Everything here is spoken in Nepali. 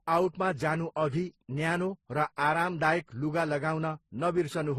क्याम्पआउटमा जानुअघि, न्यानो र आरामदायक लुगा लगाउन नबिर्सनुहोस्।